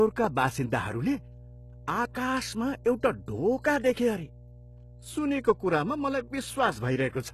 बासिन्दाहरूले आकाशमा एउटा ढोका देखे अरे! सुनेको कुरामा मलाई विश्वास भइरहेको